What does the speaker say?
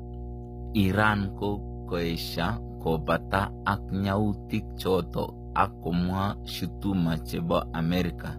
iran ko koesha kopata ak nyautik chato ak komwa shutuma chepo amerika